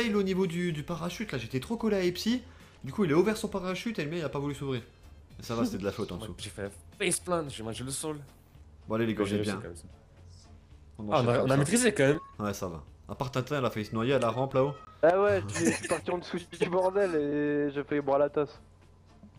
fail au niveau du, parachute, là, j'étais trop collé à Epsi. Du coup, il a ouvert son parachute et le mec, il a pas voulu s'ouvrir. Mais ça va, c'était de la faute en dessous. J'ai fait face plan. j'ai mangé le sol. Bon, allez, les gars, j'ai bien. On, a, maîtrisé quand même. Ouais, ça va. À part Tintin, elle a failli se noyer à la rampe là-haut. Ah ouais, je suis parti en dessous du bordel et j'ai failli boire la tasse.